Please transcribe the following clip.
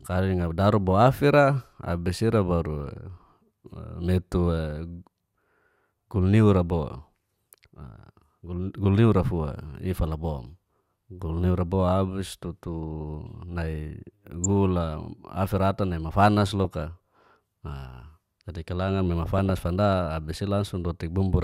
daru bo afira abis ira baru metu gul niul fua ifalabon gul niura bo abis tutu nai gula afira ata nai mafanas loka dadi kilangar me mafanas fanca abisi lngsung dotik bumbura